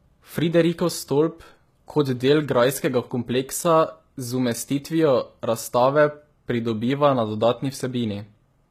Friderikov stolp kot del grajskega kompleksa z umestitvijo razstave pridobiva na dodatni vsebini.